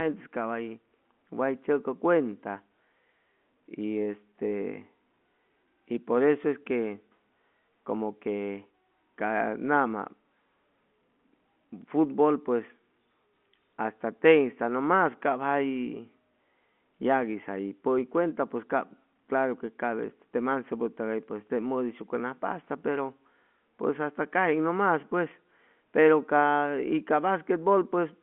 gentes cay wa way chʉcʉ cuenta y este y por esu es que como que ca nama futbol hasta tejiŋsta nʉmas cap jay yaguis jay pʉi cuenta pues cap claru que cap te mansebu tʉgays tep mʉdʉyshucʉnajpasta pero pues hasta cajin nʉmas pero ca y ca basquetbol pues